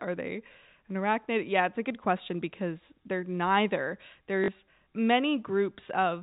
Are they an arachnid, yeah, it's a good question because they're neither. There's many groups of